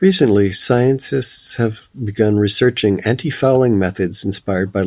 Recently, scientists have begun researching antifouling methods inspired by